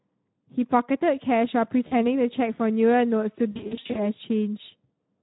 he pocketed cash while pretending to check for newer notes to be issued as change